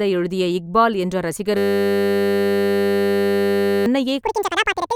எழுதிய இக்பால் என்ற ரசிகர்களுக்கான தன்னையே குறிக்கின்ற கதாபாத்திரத்தில்